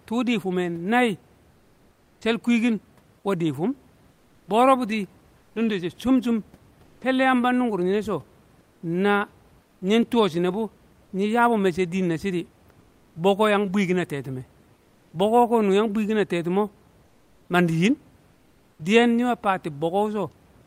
tuu dii fum ē, nai shell kwii kin we dii tum, boro buti nunde she chum chum, kelle yamba nnungur nyine so, na- nyin tuwo shi- ne bu, nyin ya bu mecce din na shi di, boko yang bwi kin a tetume, boko ko kung yan bwikin a tetumo, mandi yin; Diyen nye faa tib boko so